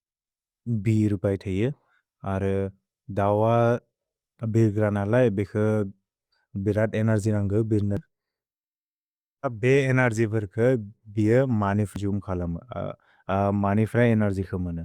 बि रुपै थेइअ, अरे दौअ बेग् रनलै बेख बेरत् एनेर्जिनग बेइन त बेअ एनेर्जि फर्क बेअ मनिफ्रय कन्जुṃ खलम, मनिफ्रय एनेर्जि खमन।